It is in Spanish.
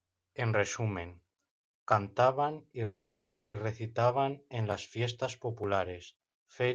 En resumen, cantaban y recitaban en las fiestas populares,